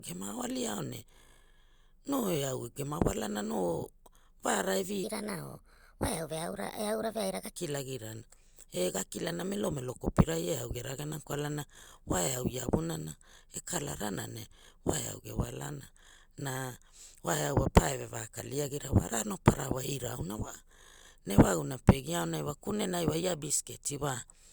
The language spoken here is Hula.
gema au alio ne no eau gema walana no varara e vi rana or wa eau veau ra eau ra veaira ga kilagi rana e ga kilana melomelo kopirai eau ge ragena kwalana wa eau iavunana e kalarana ne wa eau ge walana na wa eau wa pa eva kaliagira wara no parawa irau na wa na ewaguna pe gia aunai wa kunenai wa la bisketi wa